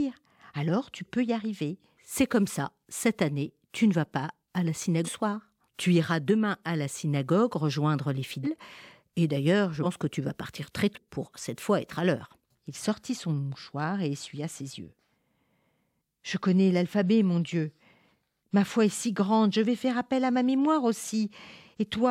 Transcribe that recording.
Alors tu peux y arriver. C'est comme ça, cette année, tu ne vas pas à la synagogue soir. Tu iras demain à la synagogue rejoindre les fidèles, et d'ailleurs je pense que tu vas partir très pour cette fois être à l'heure. Il sortit son mouchoir et essuya ses yeux. Je connais l'alphabet, mon Dieu. Ma foi est si grande, je vais faire appel à ma mémoire aussi. Et toi,